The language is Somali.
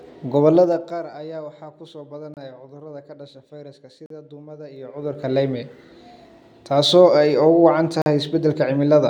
Gobollada qaar ayaa waxaa ku soo badanaya cudurrada ka dhasha fayraska sida duumada iyo cudurka Lyme, taasoo ay ugu wacan tahay isbedelka cimilada.